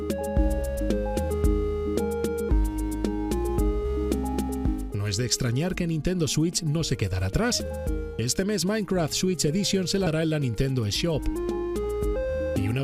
No es de extrañar que Nintendo Switch no se quedará atrás. Este mes Minecraft Switch Edition se lanzará en la Nintendo eShop y una